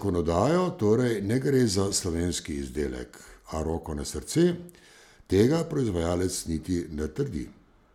zakonodajo torej ne gre za slovenski izdelek, a roko na srce, tega proizvajalec niti ne trdi.